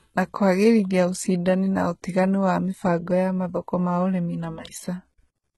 na kũagĩrithia ũcindani na ũtiganu wa mĩbango ya mathoko ma ũrĩmi na maica.